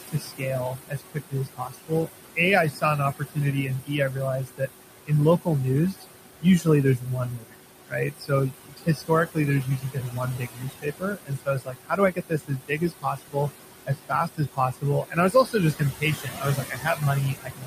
to scale as quickly as possible? A, I saw an opportunity, and B, I realized that in local news, usually there's one winner, right? So historically, there's usually been one big newspaper. And so I was like, how do I get this as big as possible, as fast as possible? And I was also just impatient. I was like, I have money, I can afford